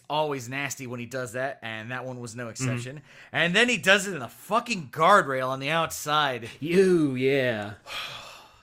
always nasty when he does that, and that one was no mm-hmm. exception. Mm-hmm. And then he does it in the fucking guardrail on the outside. You, yeah.